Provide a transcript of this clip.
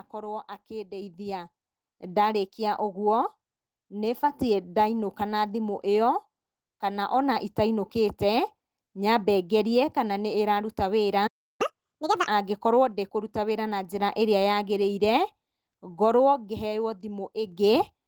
akorwo akĩndeithia. Ndarĩkia ũguo, nĩbatiĩ ndainũka na thimũ ĩyo, kana ona itainũkĩte, nyambe ngerie kana nĩ ĩraruta wĩra, nĩgetha angĩkorwo ndĩkũruta wĩra na njĩra ĩrĩa yagĩrĩire, ngorwo ngĩheyo thimũ ĩngĩ,